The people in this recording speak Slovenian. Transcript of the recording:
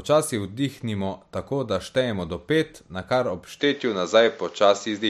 Počasi vdihnimo, tako da štejemo do pet, nakar ob štetju nazaj počasi